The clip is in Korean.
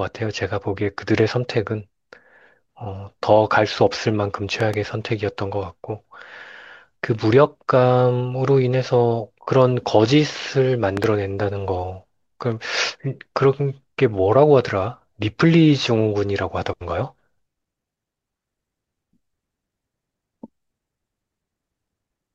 같아요. 제가 보기에 그들의 선택은. 어, 더갈 수 없을 만큼 최악의 선택이었던 것 같고. 그 무력감으로 인해서 그런 거짓을 만들어낸다는 거. 그럼 음, 그런 게 뭐라고 하더라? 리플리 증후군이라고 하던가요?